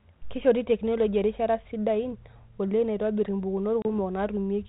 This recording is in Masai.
Keishoru tekinoloji irishat sidain oleng' naitobirr impukunot kumok naatumieki